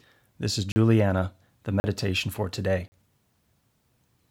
This is Juliana, the meditation for today.